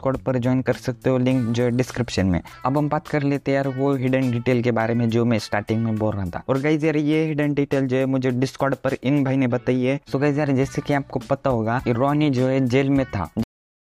Discord पर join कर सकते हो लिंक जो है डिस्क्रिप्शन में अब हम बात कर लेते यार वो हिडन डिटेल के बारे में जो मैं स्टार्टिंग में बोल रहा था और गाइज यार ये हिडन डिटेल जो है मुझे डिस्कॉर्ड पर इन भाई ने बताई है सो गाइज यार जैसे कि आपको पता होगा कि रोनी जो है जेल में था